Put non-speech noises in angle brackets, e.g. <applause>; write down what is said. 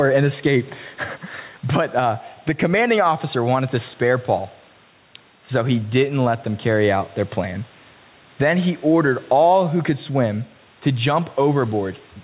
and escape. <laughs> but uh, the commanding officer wanted to spare Paul, so he didn't let them carry out their plan. Then he ordered all who could swim to jump overboard